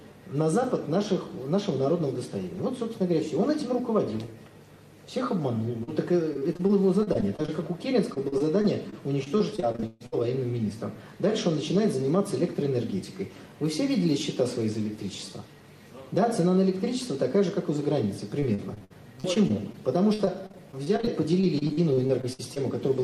на Запад наших, нашего народного достояния. Вот, собственно говоря, все. Он этим руководил. Всех обманул. Ну так э, это было его задание. Так же, как у Керенского было задание уничтожить армию, он стал военным министром. Дальше он начинает заниматься электроэнергетикой. Вы все видели счета свои за электричество? Да, цена на электричество такая же, как у заграницы, примерно. Почему? Потому что взяли, поделили единую энергосистему, которая